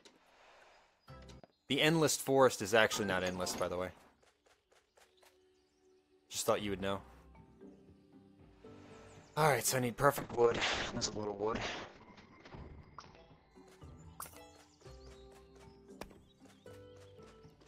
The endless forest is actually not endless, by the way. Just thought you would know. Alright, so I need perfect wood. There's a little wood.